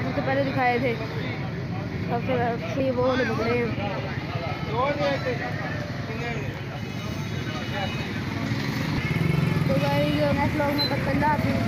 सबसे पहले दिखाए थे सबसे शुरू ये वो वाले बकरे हैं तो भाई नेक्स्ट ब्लॉग में तब अल्लाह हाफिज़